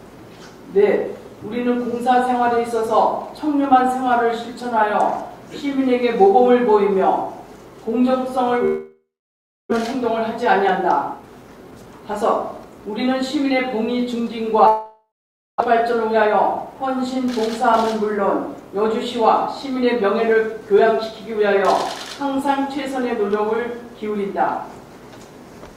네, 우리는 공사 생활에 있어서 청렴한 생활을 실천하여 시민에게 모범을 보이며 공정성을 행동을 하지 아니한다. 다섯, 우리는 시민의 공의 증진과 발전을 위하여 헌신 봉사함은 물론 여주시와 시민의 명예를 교양시키기 위하여 항상 최선의 노력을 기울인다.